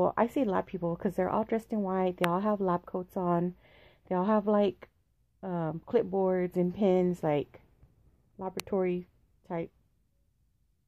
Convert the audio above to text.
Well, I say lab people because they're all dressed in white. They all have lab coats on. They all have like um, clipboards and pens, like laboratory type,